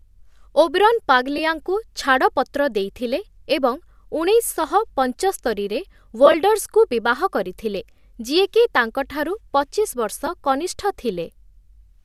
ଓବରନ୍ ପାଗ୍‌ଲିଆଙ୍କୁ ଛାଡ଼ପତ୍ର ଦେଇଥିଲେ ଏବଂ ଉଣେଇଶଶହ ପଞ୍ଚସ୍ତରିରେ ୱୋଲ୍ଡର୍ସଙ୍କୁ ବିବାହ କରିଥିଲେ, ଯିଏ କି ତାଙ୍କଠାରୁ ପଚିଶ ବର୍ଷ କନିଷ୍ଠ ଥିଲେ ।